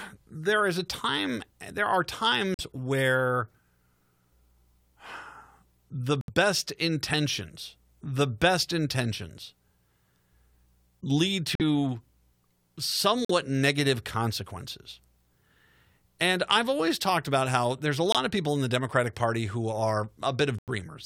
there is a time, there are times where the best intentions, the best intentions lead to somewhat negative consequences. And I've always talked about how there's a lot of people in the Democratic Party who are a bit of dreamers.